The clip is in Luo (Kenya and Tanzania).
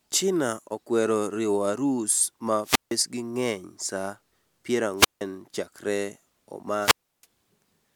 china okwero riwo arus ma pesgi ng'eny saa pierang'wen chakre omake